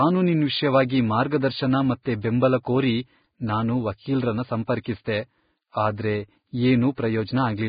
ಕಾನೂನಿನ್ ವಿಷ್ಯವಾಗಿ ಮಾರ್ಗದರ್ಶನ ಮತ್ತೆ ಬೆಂಬಲ ಕೋರಿ ನಾನು ವಕೀಲ್ರನ್ನ ಸಂಪರ್ಕಿಸ್ದೆ, ಆದ್ರೆ ಏನೂ ಪ್ರಯೋಜ್ನ ಆಗ್ಲಿಲ್ಲ!